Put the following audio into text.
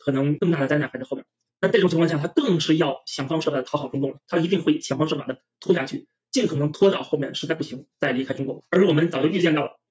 可能更大的灾难还在后面，那这种情况下，他更是要想方设法讨好中共了。他一定会想方设法的拖下去，尽可能拖到后面，实在不行再离开中国。而我们早就预见到了。